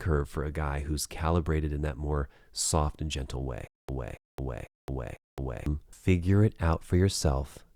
curve for a guy who's calibrated in that more soft and gentle way. sum, figure it out for yourself